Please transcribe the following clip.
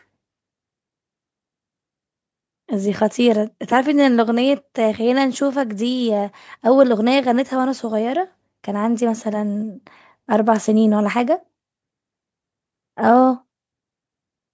دي خطيرة تعرفي ان الأغنية آه، خلينا نشوفك دي آه، أول أغنية غنيتها وأنا صغيرة كان عندي مثلا أربع سنين ولا حاجة اه